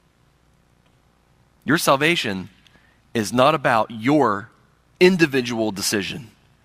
Your salvation is not about your individual decision,